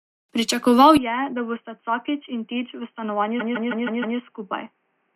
Pričakoval je, da bosta Cakić in Tič v stanovanju skupaj.